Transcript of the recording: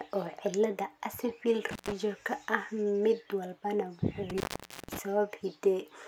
oo cilada Axenfeld Riegerka ah mid walbana wuxuu sabab hidde